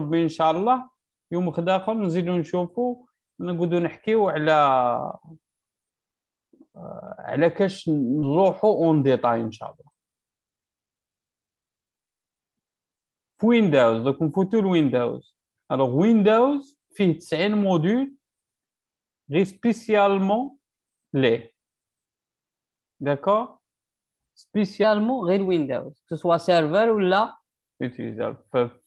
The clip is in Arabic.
ربي ان شاء الله يوم واحد اخر نزيدو نشوفو نقعدو نحكيو على آه، على كاش نروحو اون ديتاي ان شاء الله Windows, donc un futur Windows. Alors Windows, c'est un module spécialement. D'accord? Spécialement, c'est Windows. Que ce soit serveur ou utilisateur.